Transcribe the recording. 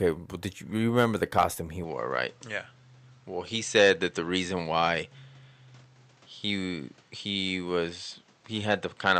okay, did you remember the costume he wore? Right. Yeah. Well, he said that the reason why he he was he had the kind